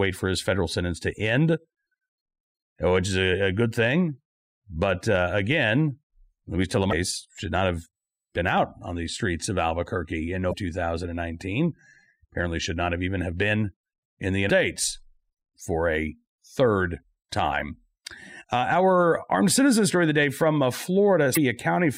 wait for his federal sentence to end, which is a, a good thing. But uh, again, Luis Talamantes should not have been out on the streets of Albuquerque in 2019. Apparently should not have even have been in the States for a third time uh, our armed citizen story of the day from uh, Florida, Escambia County,